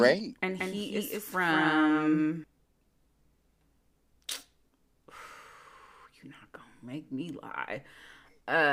Great. And he is from. You're not going to make me lie